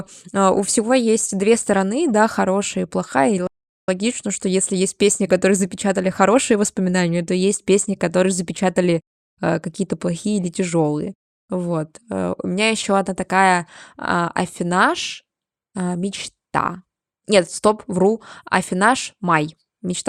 э, у всего есть две стороны, да, хорошая и плохая, и логично, что если есть песни, которые запечатали хорошие воспоминания, то есть песни, которые запечатали э, какие-то плохие или тяжелые. Вот. Э, у меня еще одна такая э, а, афинаж э, мечта. Нет, стоп, вру. Афинаж май. Мечта